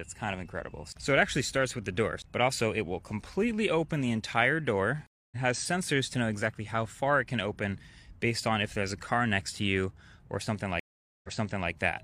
it's kind of incredible. So it actually starts with the doors, but also it will completely open the entire door has sensors to know exactly how far it can open based on if there's a car next to you or something like that.